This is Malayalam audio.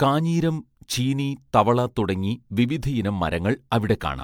കാഞ്ഞീരം ചീനി തവള തുടങ്ങി വിവിധയിനം മരങ്ങൾ അവിടെ കാണാം